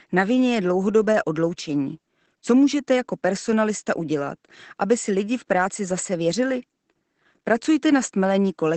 Na vině je dlouhodobé odloučení. Co můžete jako personalista udělat, aby si lidi v práci zase věřili? Pracujte na stmelení